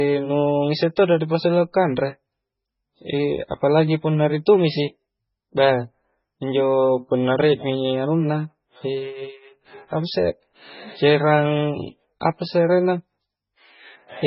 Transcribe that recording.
nu ngissek todo ripasilauk kanre apalagi punna ritumisi, beuh injo punna riekmi anunna apasse cairang apasse arenna